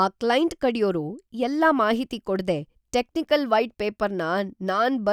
ಆ ಕ್ಲೈಂಟ್ ಕಡೆಯೋರು ಎಲ್ಲಾ ಮಾಹಿತಿ ಕೊಡ್ದೆ ಟೆಕ್ನಿಕಲ್ ವೈಟ್ ಪೇಪರ್ನ ನಾನ್‌